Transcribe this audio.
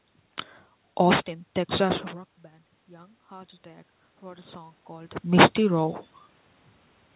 Austin, Texas rock band Young Heart Attack wrote a song called "Misty Rowe".